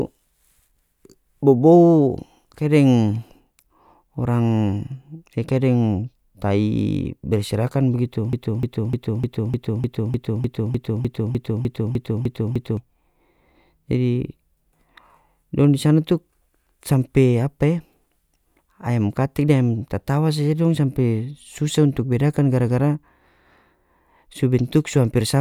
bobou kaya deng orang kaya kaya deng tai berserakan begitu jadi dong di sana tu sampe apa e ayam katek deng ayam tatawa saja dong sampe susah untuk bedakan gara-gara su bentuk so amper